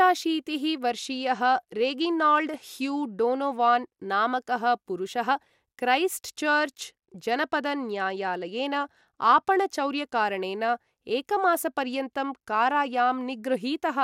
पञ्चाशीतिः वर्षीयः Reginald Hugh Donovan नामकः पुरुषः क्रैस्ट् चर्च् जनपदन्यायालयेन आपणचौर्यकारणेन एकमासपर्यन्तं कारायां निगृहीतः